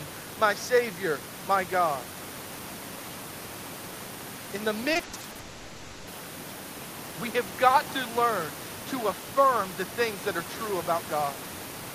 my Savior, my God. In the midst we have got to learn to affirm the things that are true about God.